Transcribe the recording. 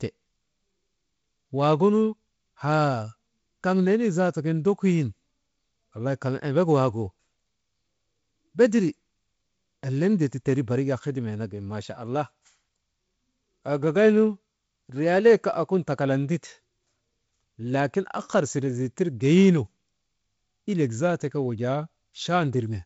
waagunu haa kaŋ nenee zaata kaa ndokoyin wallay kan kaŋ embek waagu bedirii eleŋde ti teri barik yak hedimee nak waagin haa gagaynu riyalaayek akun takalan ndite, laakin ahar sire dittir geyiinu ilek zaata ke wujaa chaa ndirŋen